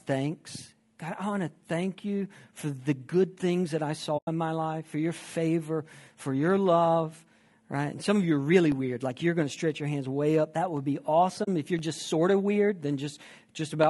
thanks. God, I want to thank you for the good things that I saw in my life, for your favor, for your love, right? And some of you are really weird, like you're going to stretch your hands way up. That would be awesome. If you're just sort of weird, then just just about